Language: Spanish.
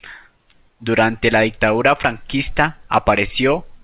Durante la dictadura franquista apareció